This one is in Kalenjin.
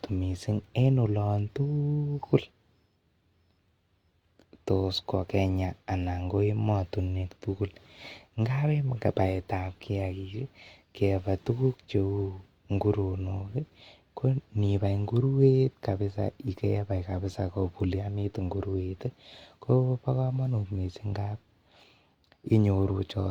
missing en olaan tugul tos ko Kenya anan ko ematinweek tuguul ngaap eng baet ab kiagik kibai tuguuk che uu nguronook ii ko ininai nguruet kabisa ko bulianiit nguruet ii kobaa kamanuut missing ngaap inyoruu